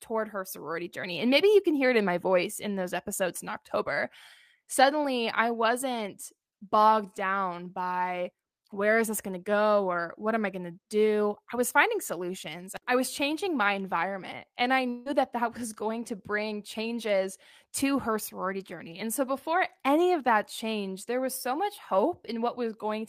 toward her sorority journey. And maybe you can hear it in my voice in those episodes in October suddenly I wasn't bogged down by where is this going to go or what am I going to do? I was finding solutions. I was changing my environment and I knew that that was going to bring changes to her sorority journey. And so before any of that change, there was so much hope in what was going